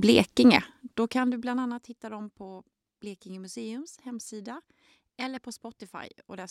Blekinge? Då kan du bland annat hitta dem på Blekinge Museums hemsida eller på Spotify och där